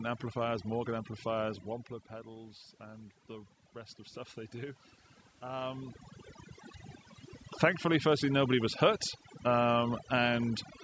amplifiers, Morgan amplifiers, Wampler pedals, and the rest of stuff they do. Um, thankfully, firstly, nobody was hurt. Um, and